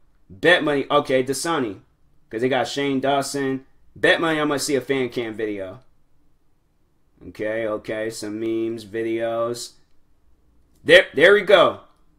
Bet money. Okay, Dasani. Because they got Shane Dawson. Bet money I'm going to see a fan cam video. Okay, okay. Some memes, videos. There, there we go.